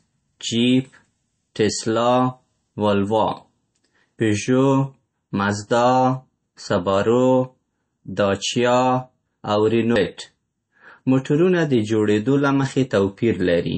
جیپ، ټسلا، ولوا. پژو، مزدا، سبارو، داچیا، او رېنولټ. موټرونه د جوړېدو له مخې توپیر لري،